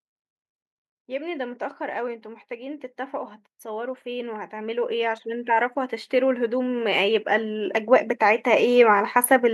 يا ابني ده متأخر قوي انتوا محتاجين تتفقوا هتتصوروا فين وهتعملوا ايه عشان تعرفوا هتشتروا الهدوم يبقى الأجواء بتاعتها ايه وعلى حسب